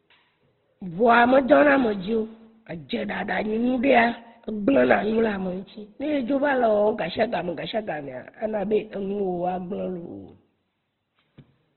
Vɔa, me dɔna ame dzio. Adzé ɖaɖa nyi nuɖea, e gblena nu le ame ŋ'tsi. Né edzo va lé wɔm gashiagamea gashiagamea, ana bé énuwoo a gblé loo.